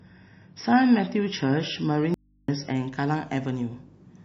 Saint Matthew Church Marine Terrace and Kallang Avenue